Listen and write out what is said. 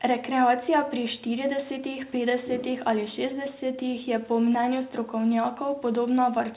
Rekreacija pri štiridesetih, petdesetih ali šestdesetih je po mnenju strokovnjakov podobna